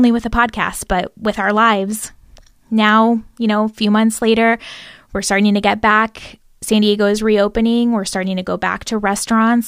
with the podcast, but with our lives. Now, you know, a few months later, we're starting to get back. San Diego is reopening. We're starting to go back to restaurants,